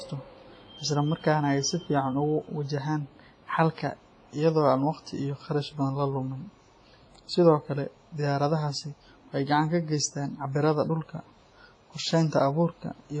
islamarkana ay wagti iyo qarashka badan, Sidhokale waxay gacan kageystaan cabirada dulka, warshenta aburka